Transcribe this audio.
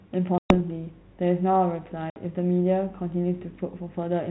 importantly there is now a reply if the media continues to probe for further